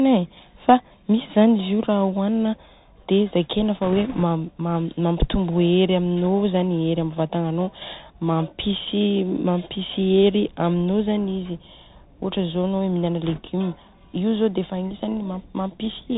e. Fa misy zany izy io dia zakena fa hoa mampitombo hery amino zany, hery amin'ny vatagnanô. Mampisy hery aminô zany izy. Ohatra zany zô anô minana légume, io zô defa agnisany mampisy